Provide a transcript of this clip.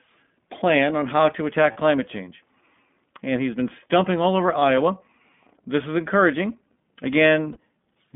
plan on how to attack climate change and he's been stumping all over Iowa. This is encouraging. Again,